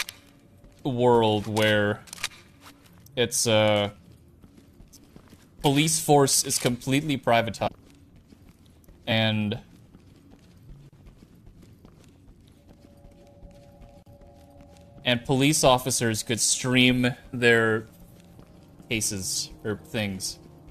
world where it's, uh, police force is completely privatized. And... And police officers could stream their cases or things.